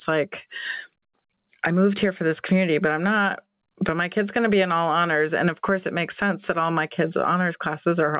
like, I moved here for this community, but I'm not but my kid's going to be in all honors. And of course, it makes sense that all my kids' honors classes are